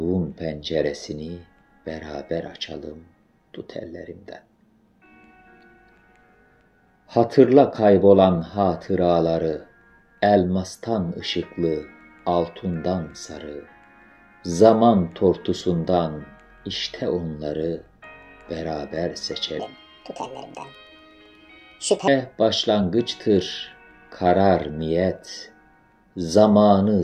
penceresini beraber açalım tut ellerimden. Hatırla kaybolan hatıraları, elmastan ışıklı, altından sarı, zaman tortusundan işte onları beraber seçelim tut ellerimden.'' Şüphe başlangıçtır, karar niyet. Zamanı